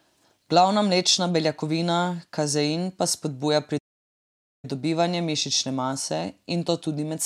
Glavna mlečna beljakovina kazein pa spodbuja pridobivanje mišične mase, in to tudi med